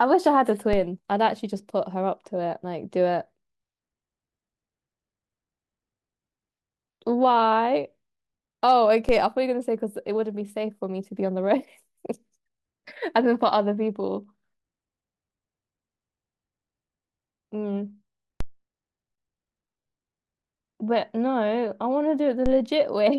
I wish I had a twin. I'd actually just put her up to it, like do it. Why? Oh, okay. I thought you were gonna say because it wouldn't be safe for me to be on the road, as in for other people. Mm. But no, I want to do it the legit way.